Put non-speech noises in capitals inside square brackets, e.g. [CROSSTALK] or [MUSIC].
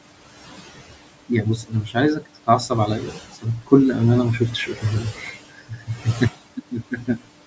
يعني بص انا مش عايزك تتعصب عليا بس انا بكل امانه ما شفتش اوبنهايمر [LAUGHS]